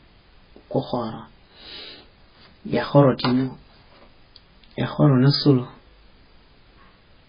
kuxoro. Yaxoro tímoo, yaxoro násulo;